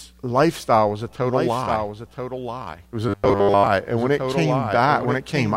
lifestyle was a total lie. It was a total lie. And when it came back, when it came